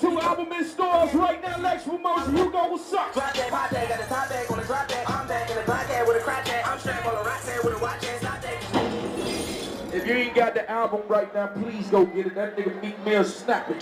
two album in stores right now. Lex Ramones, Hugo, what's up? Drop that, pop that, got a top bag on the drop that. I'm back in the black that with a crack that. I'm strapped on a rock that with a watch that. Stop that. If you ain't got the album right now, please go get it. That nigga Meek Mill snapping.